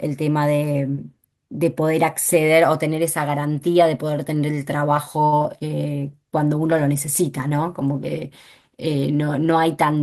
el tema de, de poder acceder o tener esa garantía de poder tener el trabajo eh, cuando uno lo necesita, ¿no? Como que eh, no, no hay tanto,